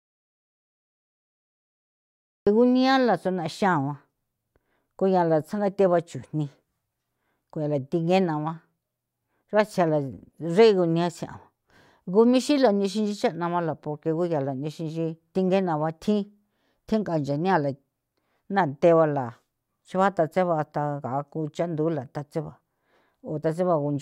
gunia la xona xa'uan koyala tsjanga theba chujni ko ala thige naua xroa chala rigunatsja g ixila nixin nchi che'na guala porque guyala nixinchi thingena ba thji thjenga yaniala na theguala cho'a thatse ba tha gaa ko chandula thatse ba o thatse ba